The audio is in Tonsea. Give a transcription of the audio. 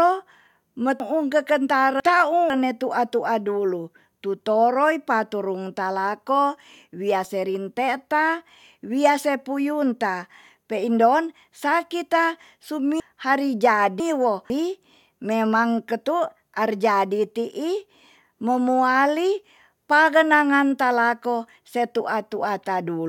meta uun keketaren ne tu'a tu'a dulu. tu toroi pa turun talako wia se rinte ta, wia se puyun ta, pe indon sa kita sumiwo hari jadi memang ketu arjadi ti'i mamuali paganangen ta lako se tu'a tu'a ta dulu.